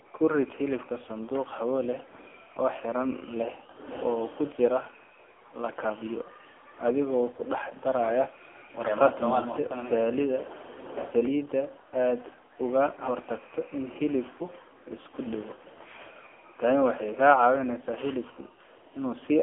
Ku rid hilibka sanduuq hawo xiran leh oo ku jira lakabyo, adigoo u dhaxaynaya warqad nuugta saliidda si aad uga hortagto in hilibku isku dhego. Tani waxay ka caawinesaa in hilibku sii